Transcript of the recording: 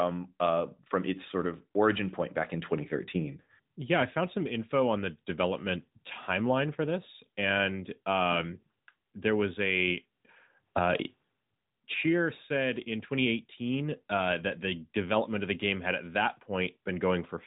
from uh, from its sort of origin point back in 2013. Yeah, I found some info on the development timeline for this, and um, there was a uh, Chyr said in 2018 uh, that the development of the game had at that point been going for